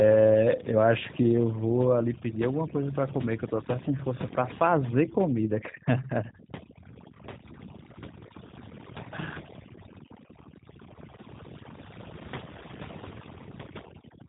É, eu acho que eu vou ali pedir alguma coisa pra comer, que eu tô até sem força pra fazer comida, cara.